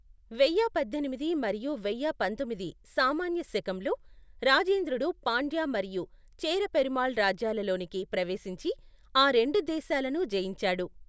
వెయ్య పద్దెనిమిది మరియు వెయ్య పంతొమ్మిది సామాన్య శకంలో, రాజేంద్రుడు పాండ్య మరియు చేర పెరుమాళ్ రాజ్యాలలోనికి ప్రవేశించి, ఆ రెండు దేశాలను జయించాడు.